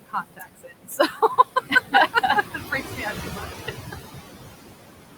contacts in, so that freaks me out too much.